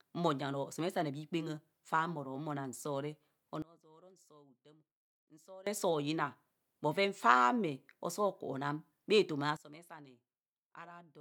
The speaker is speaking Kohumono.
mo nyi osomesane bhikpengha faa mo rehumo anaag nsoo re. onoo ozoroo nsoo hodaam nsoo re. soyina bhoven faa me osoo ku anang bhe tomato asomesane. Ara doo